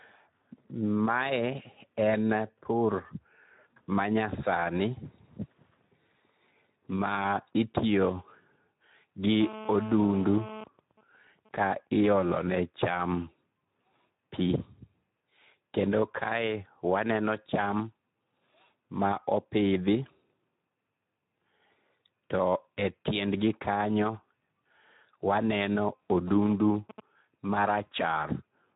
Mae en pur manyasani, ma itiyo gi odundu ka iolone cham pi, kendo kae waneno cham ma opidhi to e tiendgi kanyo waneno odundu marachar